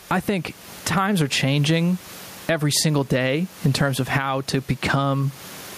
I think times are changing every single day in terms of how to become